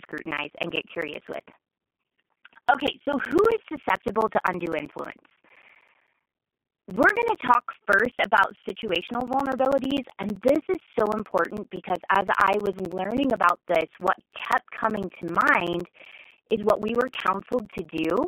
scrutinize and get curious with. Okay, so who is susceptible to undue influence? We're going to talk first about situational vulnerabilities. And this is so important because as I was learning about this, what kept coming to mind is what we were counseled to do